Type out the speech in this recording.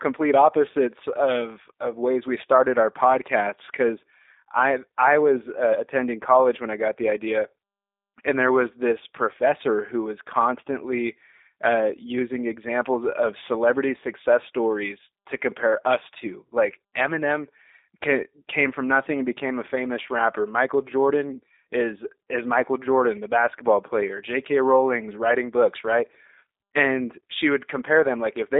complete opposites of of ways we started our podcasts. Because I I was uh, attending college when I got the idea, and there was this professor who was constantly uh, using examples of celebrity success stories to compare us to. Like Eminem ca- came from nothing and became a famous rapper. Michael Jordan is is Michael Jordan, the basketball player. J.K. Rowling's writing books, right? And she would compare them like if they